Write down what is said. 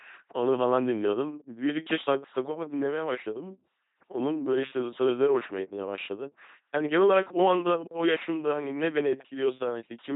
Onu falan dinliyordum. Büyüdükçe Sag- Sagopa dinlemeye başladım. Onun böyle işte sözleri hoşuma gitmeye başladı. Yani genel olarak o anda o yaşımda hani ne beni etkiliyorsa işte kimin